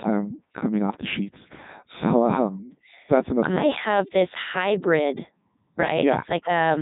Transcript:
time coming off the sheets. So um, that's another. I have this hybrid, right? Yeah. It's like um,